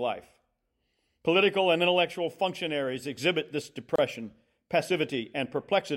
life. Political and intellectual functionaries exhibit this depression, passivity, and perplexity